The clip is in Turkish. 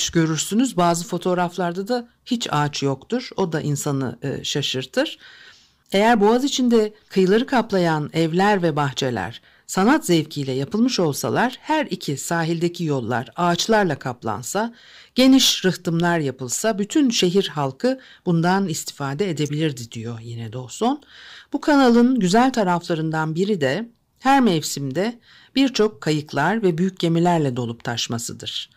görürsünüz. Bazı fotoğraflarda da hiç ağaç yoktur. O da insanı e, şaşırtır. Eğer boğaz içinde kıyıları kaplayan evler ve bahçeler sanat zevkiyle yapılmış olsalar her iki sahildeki yollar ağaçlarla kaplansa, geniş rıhtımlar yapılsa bütün şehir halkı bundan istifade edebilirdi diyor yine Dawson. Bu kanalın güzel taraflarından biri de her mevsimde birçok kayıklar ve büyük gemilerle dolup taşmasıdır.